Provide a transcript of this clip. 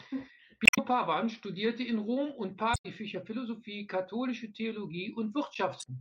Pavan studierte in Rom und Padua die Fächer Philosophie, Katholische Theologie und Wirtschaftswissenschaften.